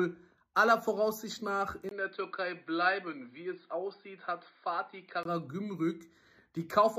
aller Voraussicht nach in der Türkei bleiben. Wie es aussieht, hat Fatih Karagümrük die